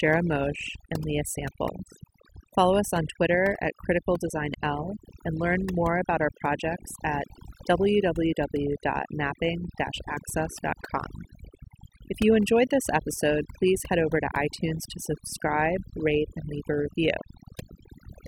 Jera Mosh, and Leah Samples. Follow us on Twitter at Critical Design L and learn more about our projects at www.mapping access.com. If you enjoyed this episode, please head over to iTunes to subscribe, rate, and leave a review. The